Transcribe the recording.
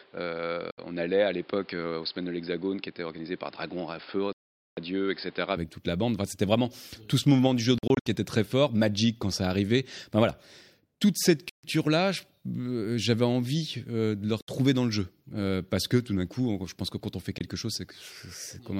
Euh, on allait à l'époque euh, aux Semaines de l'Hexagone qui était organisé par Dragon à Feu, Radieux, etc. avec toute la bande. c'était vraiment tout ce mouvement du jeu de rôle qui était très fort, Magic quand ça arrivait. Enfin voilà, toute cette culture-là, euh, j'avais envie de le retrouver dans le jeu. parce que tout d'un coup, je pense que quand on fait quelque chose, c'est qu'on